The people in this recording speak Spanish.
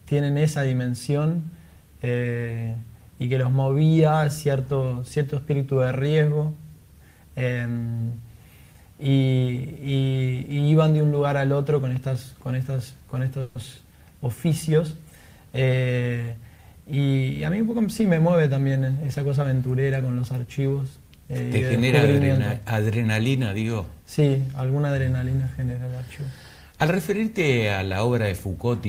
tienen esa dimensión y que los movía cierto, cierto espíritu de riesgo. Em, y, iban de un lugar al otro con, estas, con, estas, con estos oficios. Eh, y, a mí un poco sí me mueve también esa cosa aventurera con los archivos. Eh, ¿Te genera adrenalina, digo? Sí, alguna adrenalina genera el archivo. Al referirte a la obra de Foucault